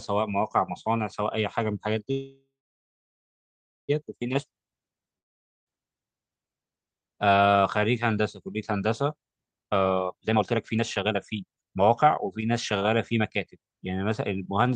سواء مواقع مصانع سواء اي حاجه من الحاجات ديت وفي ناس آه خريج هندسة كلية هندسة آه زي ما قلت لك في ناس شغالة في مواقع وفي ناس شغالة في مكاتب يعني مثلا المهندس